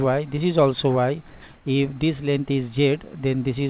y this is also y if this length is z then this is